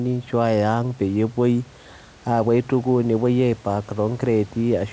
ashu aaya aang' peyie apuo aitoku nepuoi apuo aipack too nkireeti ashu